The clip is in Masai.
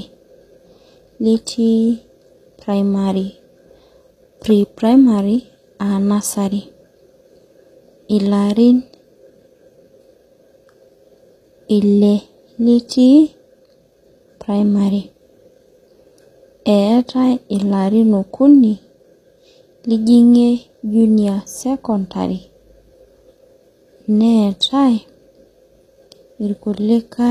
aa nusrsety ilarim ile litiui primary eetai ilarin